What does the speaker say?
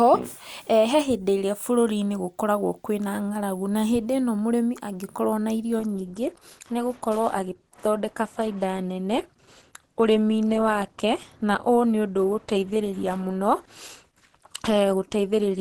he hĩndĩ ĩrĩa bũrũri-inĩ gũkoragwo kwĩna ngaragu, na hĩndĩ ĩno mũrĩmi angĩkorwo ena irio nyingĩ nĩ egũkorwo agĩthondeka baita nene ũrĩmi-inĩ wake. Na ũyũ nĩ ũndũ ũgũteithĩrĩria mũno, gũteithĩrĩria